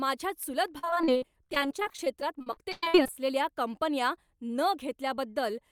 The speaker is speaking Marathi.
माझ्या चुलत भावाने त्यांच्या क्षेत्रात मक्तेदारी असलेल्या कंपन्या न घेतल्याबद्दल